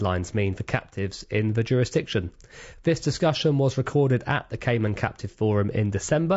guidelines mean for captives in the jurisdiction. This discussion was recorded at the Cayman Captive Forum in December.